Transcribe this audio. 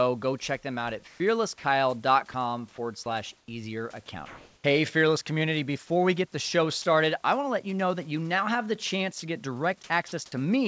Go check them out at fearlesskyle.com forward slash easier accounting. Hey, Fearless community, before we get the show started, I want to let you know that you now have the chance to get direct access to me